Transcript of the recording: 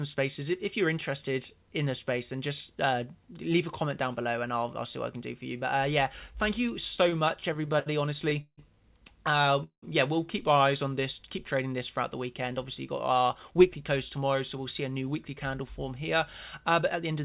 spaces. If you're interested in a space, then just uh, leave a comment down below and I'll, I'll see what I can do for you. But uh, yeah, thank you so much, everybody, honestly. Um, yeah, we'll keep our eyes on this, keep trading this throughout the weekend. Obviously, got our weekly close tomorrow, so we'll see a new weekly candle form here. Uh, but at the end of